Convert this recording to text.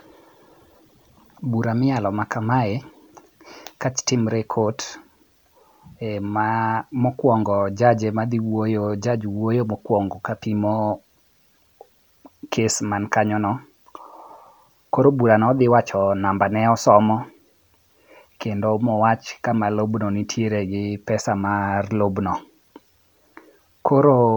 Bura miyalo ma kamae, ka timre e kot, Mokwongo judge ema dhi wuoyo, judge wuoyo mokwongo kapimo kes man kanyono. Koro burano odhi wacho nambane ,osomo, kendo mowach kama lobno nitiere gi pesa mar lobno. Koro